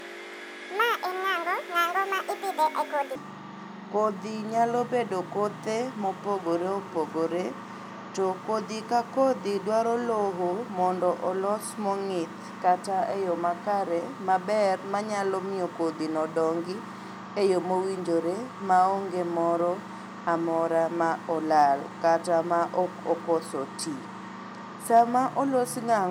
Ma en ng'ango.Ng'ango ma ipidhe e kodhi. Kodhi nyalobedo kothe mopogore opogore. To kodhi ka kodhi dwaro loo mondo olos mong'ith kata e yoo makare maber manyalo miyo kodhino dongi e yoo mowinjore maonge moro amora ma olal kata ma ok okoso tii. Sama olos ng'ango